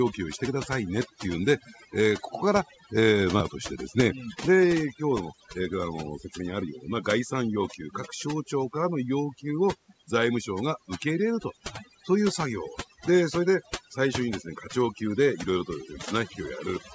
要求をしてくださいねっていうんで、えー、ここから、えーまートしてですね、うん、で今日の,、えー、あの説明にあるような概算要求、各省庁からの要求を財務省が受け入れると、そういう作業、はい、でそれで最初にですね課長級でいろいろとですね綱引きをやる、